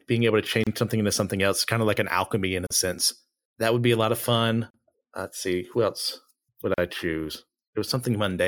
being able to change something into something else, kind of like an alchemy in a sense. That would be a lot of fun. Let's see, who else would I choose? It was something mundane.